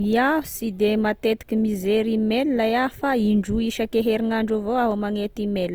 Iaho sy de matetiky mijery mail iaho fa indroy isake herignandro avao aho magnety mail